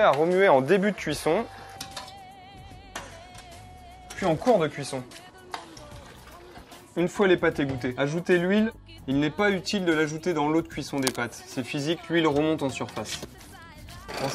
à remuer en début de cuisson, puis en cours de cuisson. Une fois les pâtes égouttées, ajoutez l'huile. Il n'est pas utile de l'ajouter dans l'eau de cuisson des pâtes. C'est physique, l'huile remonte en surface. Pensez